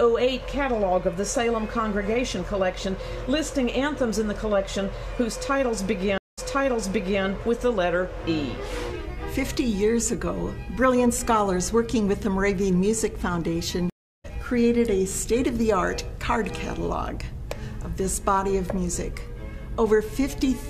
catalog of the Salem Congregation Collection, listing anthems in the collection whose titles begin with the letter E. 50 years ago, brilliant scholars working with the Moravian Music Foundation created a state of the art card catalog of this body of music. Over 50,000